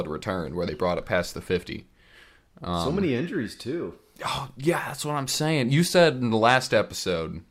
return where they brought it past the fifty. Um, so many injuries too. Oh yeah, that's what I'm saying. You said in the last episode